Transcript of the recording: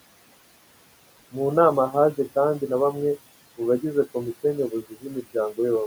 Mu nama haje kandi na bamwe mu bagize komite nyobozi z’imiryango yombi.